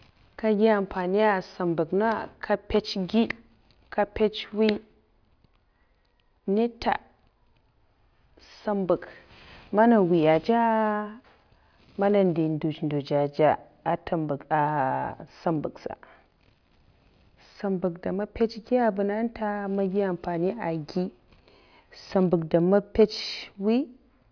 nka gui amfani nyia sambak na nka mbutsgi nka mpeche gi nka mpeche mwi nita sambak man nwi ya aza, man ndiy nduz nduz aza a sambak'sa sambak de man nga mpece ngiya avunna nta nga giy amfani a gui sambak de man mpece mwi